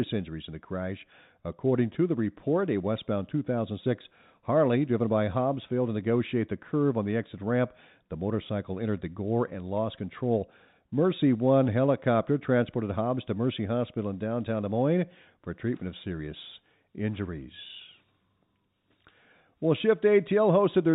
injuries in the crash. According to the report, a westbound 2006 Harley driven by Hobbs failed to negotiate the curve on the exit ramp. The motorcycle entered the gore and lost control. MercyOne helicopter transported Hobbs to Mercy Hospital in downtown Des Moines for treatment of serious injuries. Well, Shift ATL hosted their